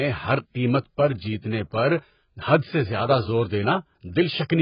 میں ہر قیمت پر جیتنے پر حد سے زیادہ زور دینا دل شکنی